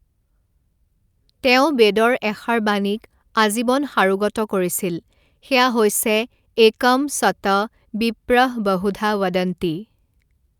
তেওঁ বেদৰ এষাৰ বাণীক আজীৱন সাৰোগত কৰিছিল, সেয়া হৈছে একম সত বিপ্ৰঃবহুধা ৱদন্তি।